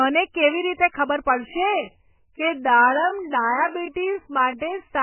મને કેવી રીતે ખબર પડશે કે દાડમ ડાયાબિટીસ માટે